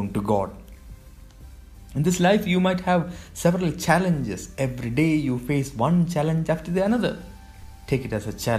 to God. In this life, you might have several challenges. Every day, you face one challenge after the another take it as a